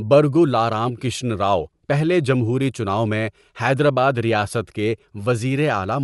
برگولا Ramakrishna Rao پہلے جمہوری چناو ٔمیں حیدرآباد ریاست کے وزیر اعلیٰ